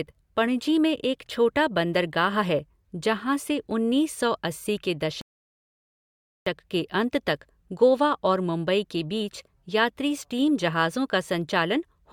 पणजी में एक छोटा बंदरगाह है, जहाँ से उन्नीस सौ अस्सी के दशक के अंत तक गोवा और मुंबई के बीच यात्री स्टीम जहाज़ों का संचालन